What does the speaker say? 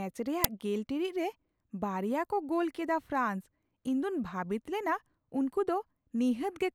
Match ᱨᱮᱭᱟᱜ ᱜᱮᱞ ᱴᱤᱲᱤᱡ ᱨᱮ ᱵᱟᱨᱮᱭᱟ ᱠᱚ ᱜᱳᱞ ᱠᱮᱫᱟ ᱯᱷᱨᱟᱱᱥ ! ᱤᱧ ᱫᱚᱧ ᱵᱷᱟᱵᱤᱛ ᱞᱮᱱᱟ ᱩᱝᱠᱩ ᱫᱚ ᱱᱤᱦᱟᱹᱛ ᱜᱮ